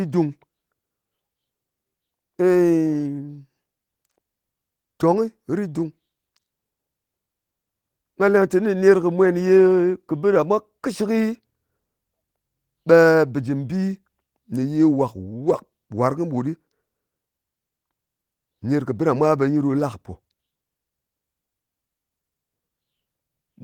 rit dùng. Ey, tongɨ rit dung. Nga leng teni ner kɨ mwen ye kɨ bɨ ɗa mwa kɨshɨki, ɓe bɨjɨm bi, me ye wàk-wàk, wàrng kɨɓut ɗɨ ner kɨ bɨ ɗa mwa, ɓe nyi ɗo la kɨ pò.